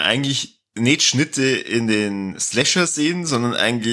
eigentlich nicht Schnitte in den Slasher sehen, sondern eigentlich